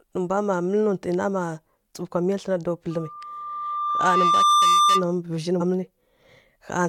nǝ mbwa mma mǝlǝ nontǝ na mma tsǝw kwa miya thlǝnǝ pǝdlǝmǝ, ƙha nǝ mbwa mma mǝlǝ ko nama mbǝ vǝzhi nǝ